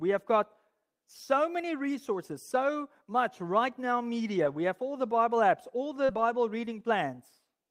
We have got so many resources, so much right now media. We have all the Bible apps, all the Bible reading plans.